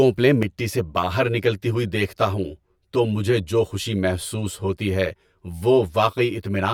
کونپلیں مٹی سے باہر نکلتی ہوئی دیکھتا ہوں تو مجھے جو خوشی محسوس ہوتی ہے وہ واقعی اطمینان